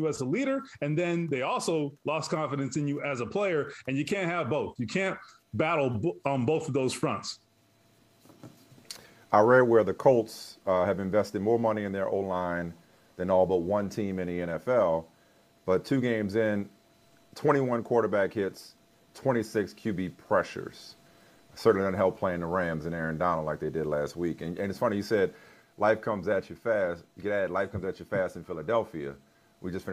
you as a leader, and then they also lost confidence in you as a player, and you can't have both. You can't battle on both of those fronts. I read where the Colts uh, have invested more money in their O line than all but one team in the NFL. But two games in, 21 quarterback hits, 26 QB pressures certainly doesn't help playing the Rams and Aaron Donald like they did last week. And, and it's funny you said life comes at you fast. You add life comes at you fast in Philadelphia. We just